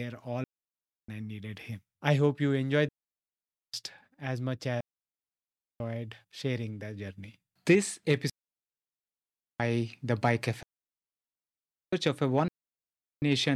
there always I needed him. I hope you enjoy as much as enjoyed sharing the journey. This episode by The Bike Affair. search of a one destination